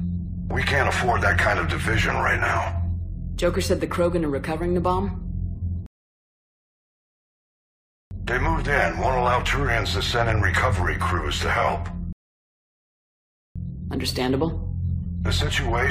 We can't afford that kind of division right now. Joker said the Krogan are recovering the bomb? They moved in, won't allow Turians to send in recovery crews to help. Understandable. The situation